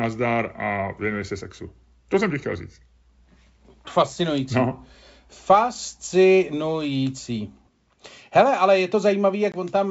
nazdar a věnuješ se sexu. To jsem ti chtěl říct. Fascinující. No. Fascinující. Hele, ale je to zajímavé, jak on tam